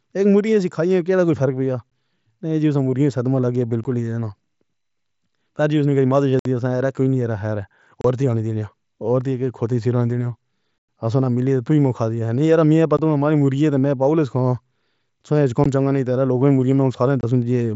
اک مُرغی کھائی۔ کیا فرق پڑا؟ نہیں جی، مُرغی سَدما لگ گیا۔ بالکل نہیں جانا۔ پر اُس نے مزے سے دِیا سارے کو نہیں۔ اَڑے عورتاں آنی چاہیئں۔ عورتاں خود ہی چلانی ہو اصل میں نہیں کھاتی ہے۔ نہیں یار میں بتاؤں ہماری مُرغی ہے اور میں بالی وُڈ ہوں۔ ایسے کم چنگا نہیں تیرا لوگوں کی۔ مُرغی سادھے دَستیوں